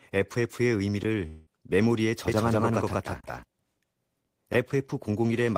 FF의 의미를 메모리에 저장하는 것 같았다. FF001의